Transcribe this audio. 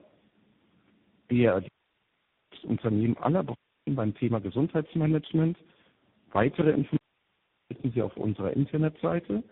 BRD Unternehmen aller beim Thema Gesundheitsmanagement. Weitere Sie auf unserer Internetseite,